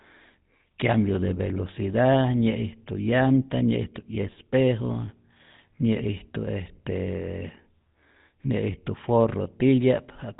kyambio de velocidad, nyä'ijtu llanta, nyä'ijtu 'yespejo, nyä'ijtu este nyä'ijtu forro titya'p